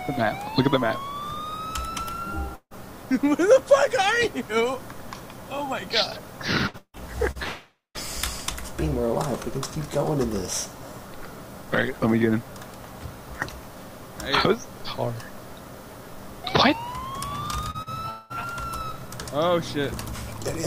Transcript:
the map. Look at the map. Where the fuck are you? Oh my god. Beam, we're alive. We can keep going in this. Alright, let me get in. Hey. How's tar? What? Oh shit. Get